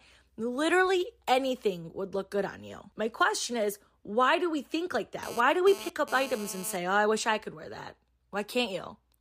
Literally anything would look good on you. My question is, why do we think like that? Why do we pick up items and say, oh, I wish I could wear that? Why can't you?